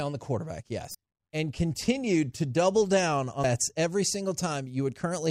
Allen, the quarterback, yes, and continued to double down on bets every single time, you would currently